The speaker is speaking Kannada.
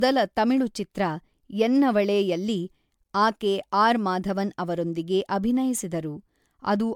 ಮೊದಲ ತಮಿಳು ಚಿತ್ರ ʼಎನ್ನವಳೇʼಯಲ್ಲಿ ಆಕೆ ಆರ್.‌ ಮಾಧವನ್‌ ಅವರೊಂದಿಗೆ ಅಭಿನಯಿಸಿದರು, ಅದು